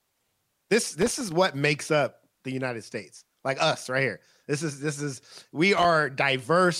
This this is what makes up the United States. Like us right here. This is this is we are diverse.